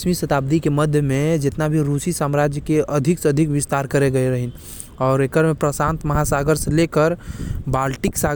शताब्दी के बीच म रूस के अधिक से अधिक विस्तार करे गये रहिस। प्रशांत महासागर से लेकर तोर बाल्टिक सागर